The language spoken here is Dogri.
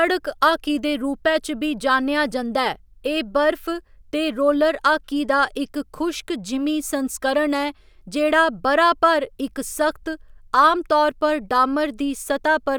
सड़क हाकी दे रूपै च बी जानेआ जंदा ऐ, एह्‌‌ बर्फ ते रोलर हाकी दा इक खुश्क जिमीं संस्करण ऐ जेह्‌‌ड़ा ब'रा भर इक सख्त, आमतौर पर डामर दी स्तह् पर